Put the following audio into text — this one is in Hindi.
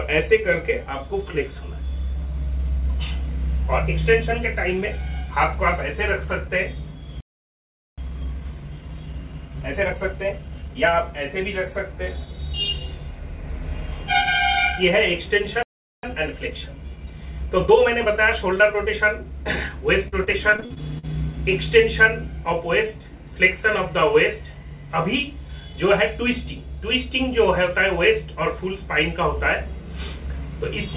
ऐसे करके आपको फ्लेक्स होना है और एक्सटेंशन के टाइम में हाथ को आप ऐसे रख सकते हैं ऐसे रख सकते हैं या आप ऐसे भी रख सकते हैं यह है एक्सटेंशन एंड फ्लेक्शन तो दो मैंने बताया shoulder rotation waist rotation extension of waist flexion of the waist अभी जो है ट्विस्टिंग ट्विस्टिंग जो है होता है वेस्ट और फुल स्पाइन का होता है तो इसमें